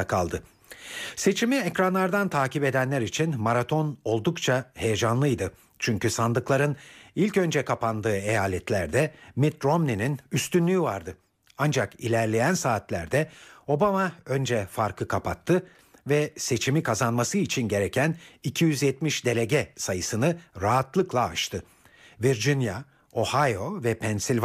kaldı. Seçimi ekranlardan takip edenler için maraton oldukça heyecanlıydı. Çünkü sandıkların ilk önce kapandığı eyaletlerde Mitt Romney'nin üstünlüğü vardı. Ancak ilerleyen saatlerde Obama önce farkı kapattı ve seçimi kazanması için gereken 270 delege sayısını rahatlıkla aştı. Virginia, Ohio ve Pensilvanya